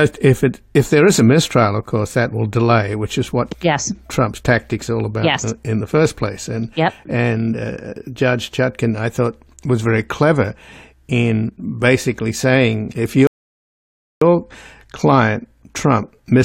if it if there is a mistrial, of course, that will delay, which is what yes. Trump's tactics all about yes. in the first place. And yep. and uh, Judge Chutkan, I thought, was very clever in basically saying if your client, Trump,